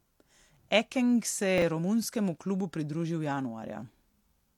Ekeng se je romunskemu klubu pridružil januarja.